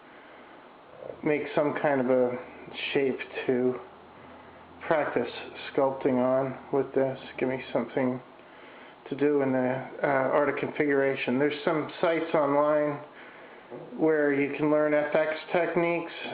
make some kind of a shape to practice sculpting on with this. Give me something to do in the uh, art of configuration. There's some sites online where you can learn FX techniques